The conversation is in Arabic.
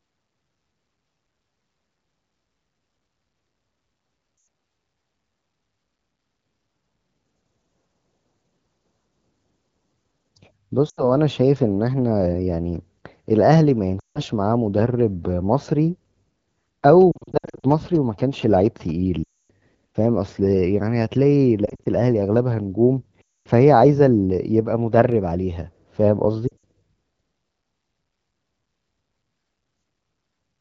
بص هو انا شايف ان احنا يعني الاهلي ما ينفعش معاه مدرب مصري او مدرب مصري وما كانش لعيب تقيل فاهم اصل يعني هتلاقي لعيبة الاهلي اغلبها نجوم فهي عايزة اللي يبقى مدرب عليها فاهم قصدي